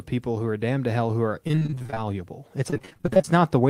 of people who are damned to hell who are invaluable. It's like, but that's not the way